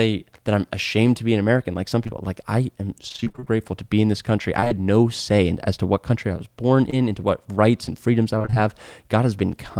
say that I'm ashamed to be an American like some people. Like, I am super grateful to be in this country. I had no say in, as to what country I was born in, into what rights and freedoms I would have. God has been